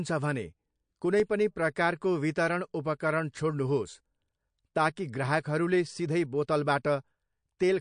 भने, कुनै पनि प्रकारको वितरण उपकरण छोड्नुहोस् ताकि ग्राहकहरूले सिधै बोतलबाट तेल